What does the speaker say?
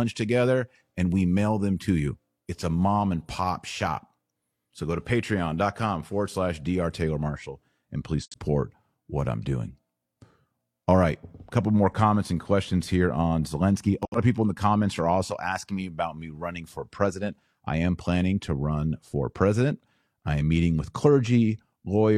lunch together and we mail them to you. It's a mom and pop shop. So go to patreon.com forward slash Dr. Taylor Marshall and please support what I'm doing. All right, a couple more comments and questions here on Zelensky. A lot of people in the comments are also asking me about me running for president. I am planning to run for president. I am meeting with clergy,